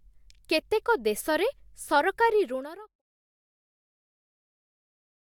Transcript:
କେତେକ ଦେଶରେ ସରକାରୀ ଋଣର ପରିମାଣ ଏତେ ଥାଏ ଯେ ମୁଁ